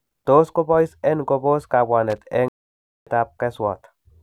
Tos kobais en kobos kabwanet ak en pchetab keswat.